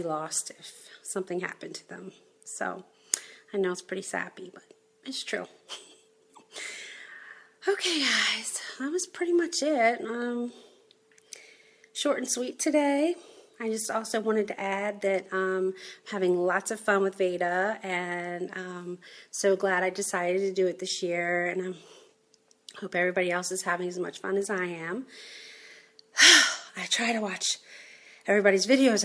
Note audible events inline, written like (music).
lost if something happened to them. So I know it's pretty sappy, but it's true. (laughs) Okay, guys, that was pretty much it. Um, short and sweet today. I just also wanted to add that um, I'm having lots of fun with Veda, and um, so glad I decided to do it this year. And I hope everybody else is having as much fun as I am. (sighs) I try to watch everybody's videos.